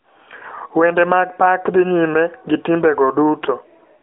Wende mag pak dhi nyime gi timbe go duto.